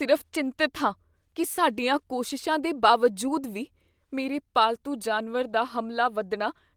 ਸਿਰਫ਼ ਚਿੰਤਤ ਹਾਂ ਕੀ ਸਾਡੀਆਂ ਕੋਸ਼ਿਸ਼ਾਂ ਦੇ ਬਾਵਜੂਦ ਵੀ, ਮੇਰੇ ਪਾਲਤੂ ਜਾਨਵਰ ਦਾ ਹਮਲਾ ਵਧਣਾ